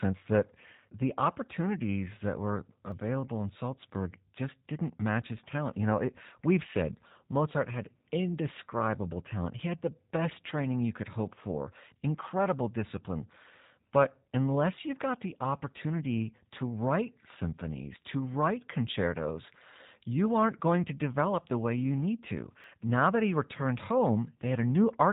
sense that the opportunities that were available in Salzburg just didn't match his talent. You know, it, we've said Mozart had indescribable talent. He had the best training you could hope for, incredible discipline. But unless you've got the opportunity to write symphonies, to write concertos, you aren't going to develop the way you need to. Now that he returned home, they had a new